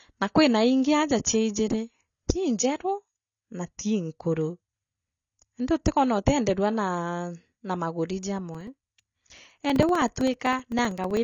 na kwina ingi aaja chia iijiri tiinjeru na tiinkuru indi utikwana utie utienderua naa maguri jamwe endi gwatwika nonga